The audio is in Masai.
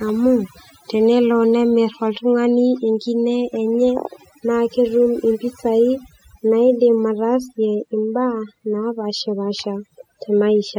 amu tenelo nemirr oltung'ani enkine enye naa ketum impisai naidim ataasie imbaa napashipasha te maisha